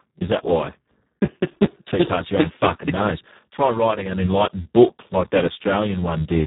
Is that why? See past your own fucking nose. Try writing an enlightened book like that Australian one did